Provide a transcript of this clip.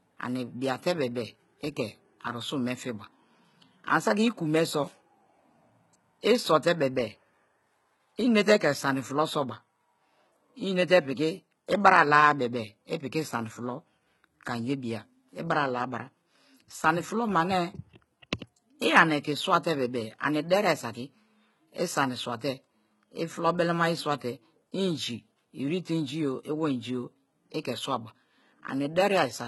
Ani biate bebe ike̱ arume fiba ani saki uku me̱ so̱ i sote̱ bebe̱ i̱ i̱nate ke̱ sani fulo soba inete piki ibara la-a bebe-e ipiki sani fulo ke̱ aniyebiye ibara la-a bara. Sani fulo me̱ ane̱ iyani eki swate bebe ani dariye saki i sani swate, i flo belemaye swate̱ i inji, irite inji o iwo inji o, ike swaba. Ani deriye